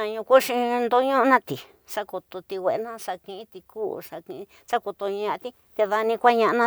koxi nduñu'unati xa ku tuti we'ena, xa ki'iti, ku'u, xa koto ña'ati, te dani kuana'ana